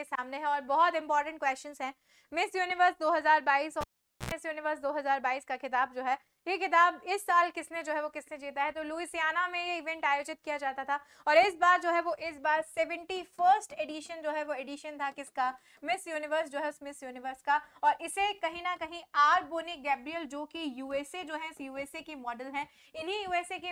सामने है और बहुत इंपॉर्टेंट क्वेश्चन हैं मिस यूनिवर्स 2022 मिस यूनिवर्स 2022 का खिताब जो है ये किताब इस साल किसने जो है वो किसने जीता है तो लुइसियाना में ये इवेंट आयोजित किया जाता था और इस बार जो है वो इस बार सेवेंटी फर्स्ट एडिशन जो है वो एडिशन था किसका मिस यूनिवर्स जो है उस मिस यूनिवर्स का और इसे कहीं ना कहीं आर बोनी गैब्रियल जो कि यूएसए जो है यूएसए की मॉडल है इन्हीं यूएसए के